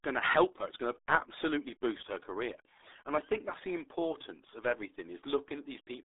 going to help her. It's going to absolutely boost her career. And I think that's the importance of everything is looking at these people.